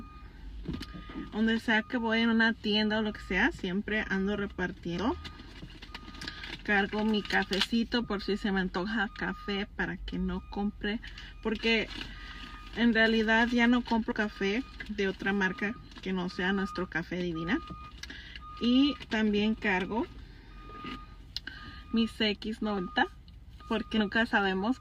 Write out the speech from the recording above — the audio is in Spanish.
donde sea que voy en una tienda o lo que sea siempre ando repartiendo cargo mi cafecito por si se me antoja café para que no compre porque en realidad ya no compro café de otra marca que no sea nuestro café divina. Y también cargo mis X90 porque nunca sabemos